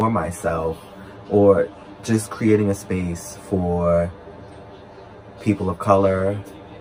myself or just creating a space for people of color,